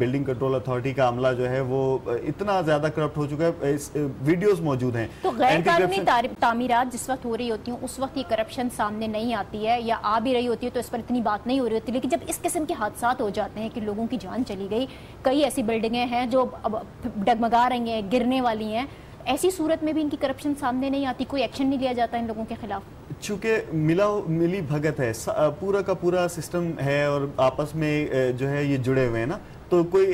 building control authority का अमला जो है वो इतना ज़्यादा करप्ट हो चुका है इस वीडियो वीडियोस मौजूद हैं तो गैर कानूनी तामीरत जिस वक्त हो रही होती हैं उस वक्त ये करप्शन सामने नहीं आती है या आ भी रही होती है तो इस पर इतनी बात नहीं हो रही होती लेकिन जब इस किस्म के हादसा हो जाते हैं कि लोगों की जान चली गई कई ऐसी बिल्डिंगें हैं जो अब डगमगा रही हैं गिरने वाली हैं ऐसी सूरत में भी इनकी करप्शन सामने नहीं आती कोई एक्शन नहीं लिया जाता इन लोगों के खिलाफ चूँकि मिला मिली भगत है पूरा का पूरा सिस्टम है और आपस में जो है ये जुड़े हुए हैं ना तो कोई